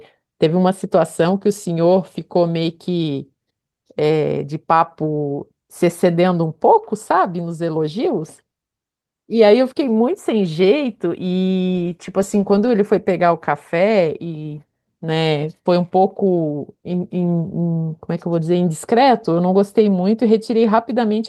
teve uma situação que o senhor ficou meio que eh, de papo se excedendo um pouco, sabe, nos elogios. E aí eu fiquei muito sem jeito e, tipo assim, quando ele foi pegar o café e, né, foi um pouco, in- in- in- como é que eu vou dizer, indiscreto, eu não gostei muito e retirei rapidamente